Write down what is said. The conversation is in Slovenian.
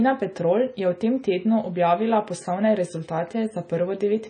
Petrol je v tem tednu objavila poslovne rezultate za prvo